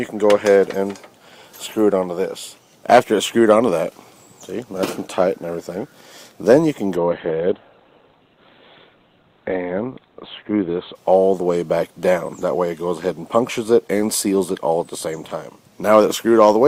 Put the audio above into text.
you can go ahead and screw it onto this. After it's screwed onto that, see, nice and tight and everything, then you can go ahead and screw this all the way back down. That way it goes ahead and punctures it and seals it all at the same time. Now that it's screwed all the way